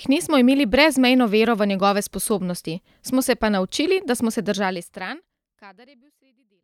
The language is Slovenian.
smo imeli brezmejno vero v njegove sposobnosti, smo se pa naučili, da smo se držali stran, kadar je bil sredi